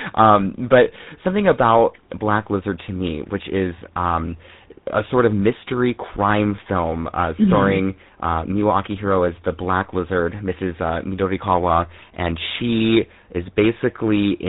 Um, but something about Black Lizard to me, which is um, a sort of mystery crime film uh, mm-hmm. starring mm-hmm. uh, Miwa Akihiro as the Black Lizard, Mrs. Uh, Midorikawa, and she is basically